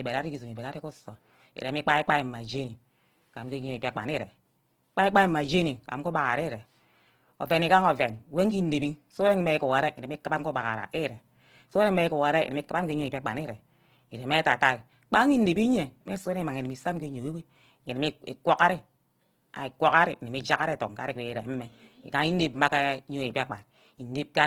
ugbed ari ke izome mme ku usor iremi ikpai-kpai mma jeni gam ke yeme biakpan ire, ikpai-kpai mme ajeni amin ke ubaghara ere oven igaha oven wor nje inebbi sughuren ngi guhuru igi kuba biakpan ere, ereme ettai-thai gba inep-iye mme sughuren imangi ise amin iye migaha wor ise amin ke iyoi enwe, igumu igwor ani, agwor ari igimi ijag ari educk nge ari gumu irem mme gaha inep mma jaghe iyoi mbiakpan, inep ke